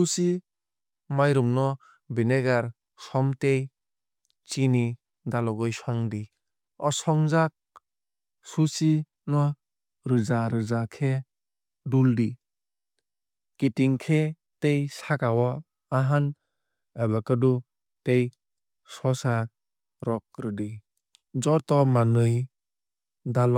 sushi mairum no venagar som tei chini dalogwui songdi. O songjak shushi no rwja rwja khe duldi kiting khe tei sakao ahan avacado tei sosa rok rwdi. Joto manwui